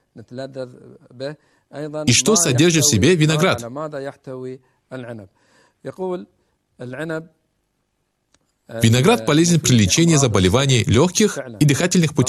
И что содержит в себе виноград? Виноград полезен при лечении заболеваний легких и дыхательных